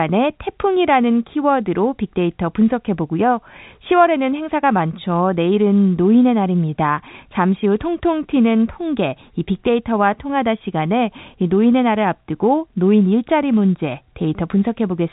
시간에 태풍이라는 키워드로 빅데이터 분석해 보고요. 10월에는 행사가 많죠. 내일은 노인의 날입니다. 잠시 후 통통 튀는 통계, 이 빅데이터와 통하다 시간에 노인의 날을 앞두고 노인 일자리 문제 데이터 분석해